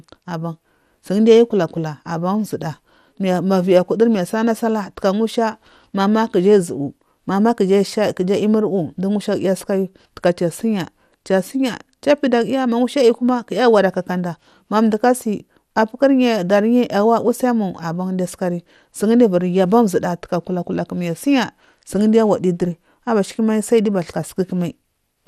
aban sunduyu kulakula manyu sallana sallah mama kuji uzuwu mama kijiyi shayi dumusha giya asukayu cha sunya kisunya ki pida giya ma musha aiyi kuma naya gura kakada ma mdukasi apukuryi ndaryi yawa usimu giyu askari sunduyu viri ju aban zuda kulakulaku kiyu sinya kiduri abasukumai sai giyu bathuka sukumai.